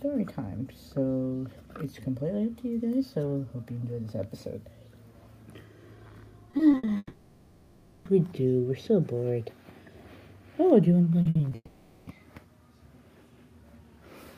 story time. So it's completely up to you guys, so hope you enjoy this episode. we do? We're so bored. Oh, do you want to play hide and